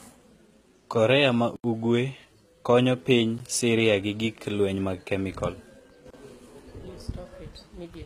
Korea ma Ugwe ‘konyo piny Siria gi gik lweny mag kemikol’.